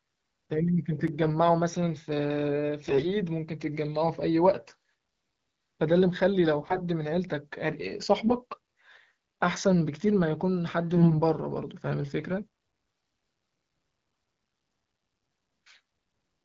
فاهم ممكن تتجمعوا مثلا في في عيد ممكن تتجمعوا في اي وقت فده اللي مخلي لو حد من عيلتك قر- صاحبك احسن بكتير ما يكون حد من بره برضه فاهم الفكره